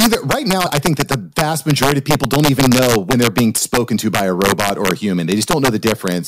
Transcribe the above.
Either right now, I think that the vast majority of people don't even know when they're being spoken to by a robot or a human. They just don't know the difference,